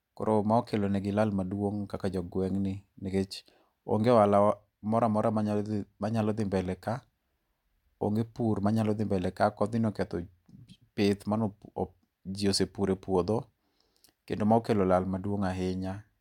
Koro ma okelo ne gi lal maduong' kaka jogweng'ni nikech onge oala moro amora manyalo dhi mbele ka. Onge pur manyalo dhi mbele ka. Kodhni oketh pith mane ji osepuro e puodho. Kendo ma okelo lal maduong' ahinya.